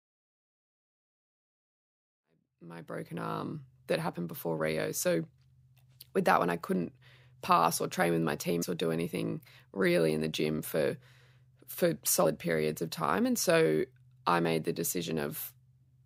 on in that time. So I touched on my my broken arm that happened before Rio. So with that one I couldn't pass or train with my teammates or do anything really in the gym for for solid periods of time. And so I made the decision of